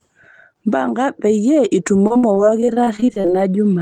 mpanga peyie itumomo wolkitari tena jumaa